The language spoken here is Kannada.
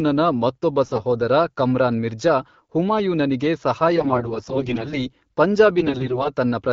ಮತ್ತೊಬ್ಬ ಸಹೋದರ ಕಮ್ರಾನ್ ಮಿರ್ಜಾ, ಹುಮಾಯೂನನಿಗೆ ಸಹಾಯ ಮಾಡುವ ಸೋಗಿನಲ್ಲಿ ಪಂಜಾಬಿನಲ್ಲಿರುವ ತನ್ನ